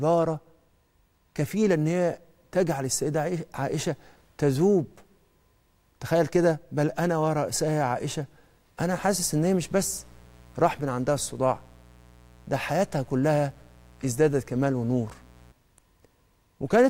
العباره كفيله ان هي تجعل السيده عائشه تذوب تخيل كده بل انا وراسها يا عائشه انا حاسس ان هي مش بس راح من عندها الصداع ده حياتها كلها ازدادت كمال ونور وكان